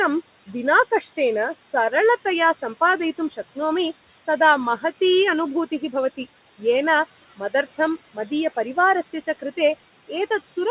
विना कष्टेन सरलतया सम्पादयितुं शक्नोमि तदा महती अनुभूतिः भवति, येन मदर्थं मदीयपरिवारस्य च कृते एतत्